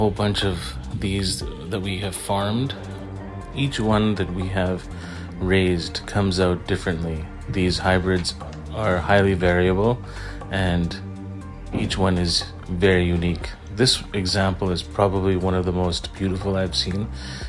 whole bunch of these that we have farmed. Each one that we have raised comes out differently. These hybrids are highly variable and each one is very unique. This example is probably one of the most beautiful I've seen